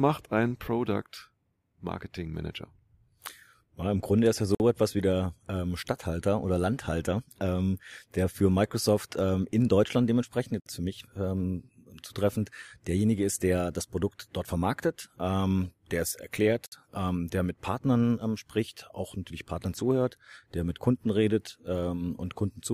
macht ein Product Marketing Manager? Im Grunde ist er so etwas wie der ähm, Stadthalter oder Landhalter, ähm, der für Microsoft ähm, in Deutschland dementsprechend, jetzt für mich ähm, zutreffend, derjenige ist, der das Produkt dort vermarktet, ähm, der es erklärt, ähm, der mit Partnern ähm, spricht, auch natürlich Partnern zuhört, der mit Kunden redet ähm, und Kunden